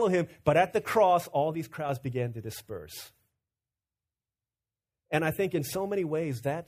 him. But at the cross, all these crowds began to disperse. And I think in so many ways